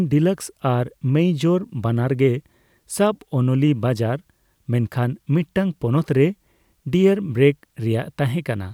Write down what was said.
ᱩᱭᱤᱱᱼᱰᱞᱤᱠᱥ ᱟᱨ ᱢᱮᱭᱤᱡᱚᱨ ᱵᱟᱱᱟᱨ ᱜᱮ ᱥᱟᱯᱼᱳᱱᱚᱞᱤ ᱵᱟᱡᱟᱨ, ᱢᱮᱱᱠᱷᱟᱱ ᱢᱤᱫᱴᱟᱝ ᱯᱚᱱᱚᱛ ᱨᱮ ᱰᱮᱭᱮᱨᱵᱮᱨᱜ ᱨᱮᱭᱟᱜ ᱛᱟᱦᱮᱸ ᱠᱟᱱᱟ